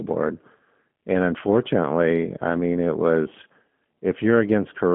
board. And unfortunately, I mean, it was if you're against